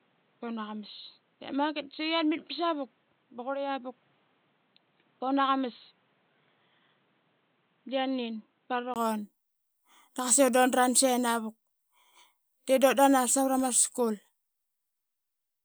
puna qamas. Da yanin baraqun i qasa dun dran sinavuk, de dut dang savrama skul